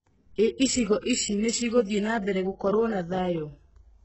Ĩ icigo ici nĩcigũthiĩ na mbere gũkorwo na thayu?